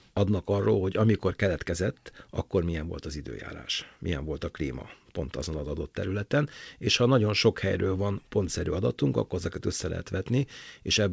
adnak arról, hogy amikor keletkezett, akkor milyen volt az időjárás, milyen volt a klíma pont azon az adott területen, és ha nagyon sok helyről van pontszerű adatunk, akkor ezeket össze lehet vetni, és ebből